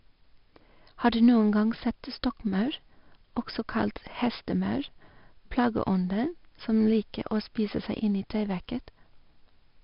Har du noen gang sett stokkmaur, også kalt hestemaur, plageånden som liker å spise seg inn i treverket?